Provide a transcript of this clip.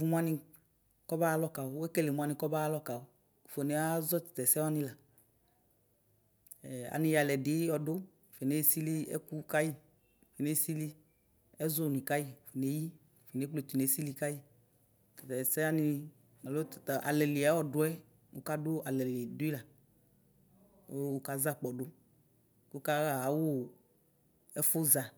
mʋani kɔbaxa alɔ kawʋ wekele mʋani kɔbaxalɔ kawʋ ʋfɔnazɔ tatu ɛsɛ wani la ɛ aniyalɛ di ɔdʋ nafɔne sili ɛku kayi nafɔ nesili kayi tatu ɛsɛ wani alo tatu alɛli ayʋ ɔdʋɛ wakadʋ alali duila go wakaza kpɔdʋ kʋ wʋkaɣa awʋ ɛfʋza